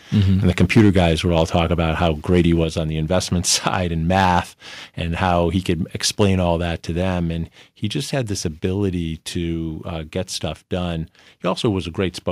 Mm-hmm. And the computer guys would all talk about how great he was on the investment side and math, and how he could explain all that to them. And he just had this ability to uh, get stuff done. He also was a great